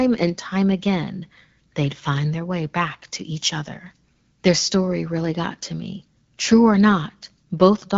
and time again, they'd find their way back to each other. Their story really got to me. True or not, both